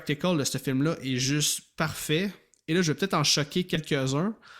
practical de ce film-là est juste parfait. Et là, je vais peut-être en choquer quelques-uns.